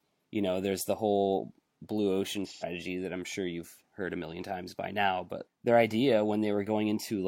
You know, there's the whole blue ocean strategy that I'm sure you've heard a million times by now, but their idea when they were going into